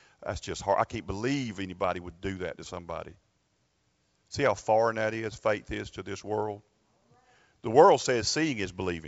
that's just hard. I can't believe anybody would do that to somebody. See how foreign that is, faith is to this world. The world says seeing is believing.